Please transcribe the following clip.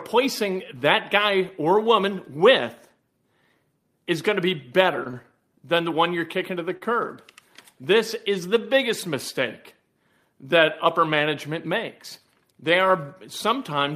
replacing that guy or woman with is going to be better than the one you're kicking to the curb. This is the biggest mistake that upper management makes. They are sometimes